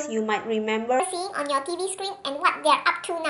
you might remember seeing on your T V screen and what they're up to